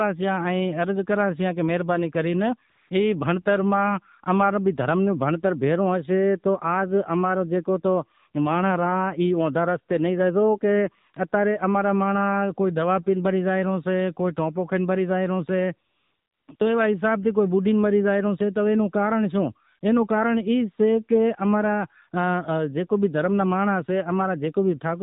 زائیشے، باندی پسے ایئے ناں سیڑے پاسے مانڈوو تھائیسے، مانڈوو تھائی سیڑے پسے وری امیں مانڈوو تھے پسے امیں سوکری ناں پسے میکے سئہ، میکے ناں پسے وڑے زائے رو، آوے سے مائیٹاں میں ہاریاں میں، ٹھیک اے ناں۔ ائنا علاوہ پسے ورے پسے آوے پسے منتر وگیرہ جیکو بی سے دہوڑا وگیرا جیکو بی سے کھولاواں سیں۔ ان بیزی وات ای سے کی اماں رو جیکو دیواری رو تہوار آوے تھے دیواری رو تہوار ای سے کہ چوڈنہن سال جیکو امارا رام جیکو سے بنواس جاتا۔ رام جیکو ہتا